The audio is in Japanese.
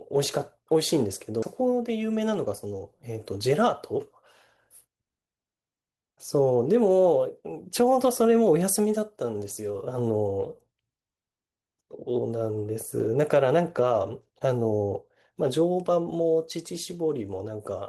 美味しか、美味しいんですけど、そこで有名なのがその、えっと、ジェラートそう、でも、ちょうどそれもお休みだったんですよ。あの、そうなんです。だからなんか、あの、まあ、常磐も乳搾りもなんか、